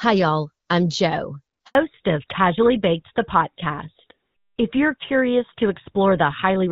Hi, y'all. I'm Joe, host of Casually Baked the Podcast. If you're curious to explore the highly